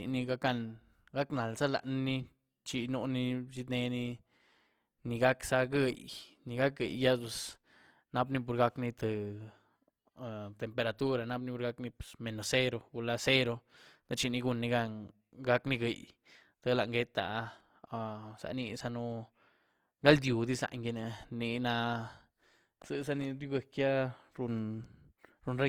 chiní gac´gan gac´nahlza lanyní chi nuní ziet´není ní gac´za gwei, ni gac´za gwei pus nap´ní que gac´ní tïé temperatura, nap´ní que gac´ní tïé menos cero gula cero té chiní gun ní gan gac´ní gwei té lany get´ah zhaá inizaën galn´diuhdiz lagíni ni na, ziezá ni ryugyiec´a run ra